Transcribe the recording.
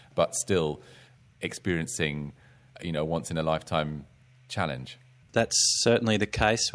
but still experiencing, you know, once in a lifetime challenge. That's certainly the case